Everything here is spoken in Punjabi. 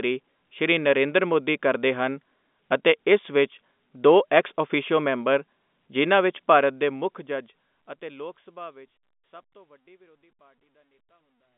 ਸ਼੍ਰੀ ਨਰੇਂਦਰ ਮੋਦੀ ਕਰਦੇ ਹਨ ਅਤੇ ਇਸ ਵਿੱਚ ਦੋ ਐਕਸ ਓਫੀਸ਼ੋ ਮੈਂਬਰ, ਜਿਹਨਾਂ ਵਿੱਚ ਭਾਰਤ ਦੇ ਮੁੱਖ ਜੱਜ ਅਤੇ ਲੋਕ ਸਭਾ ਵਿੱਚ ਸਭ ਤੋਂ ਵੱਡੀ ਵਿਰੋਧੀ ਪਾਰਟੀ ਦਾ ਨੇਤਾ ਹੁੰਦਾ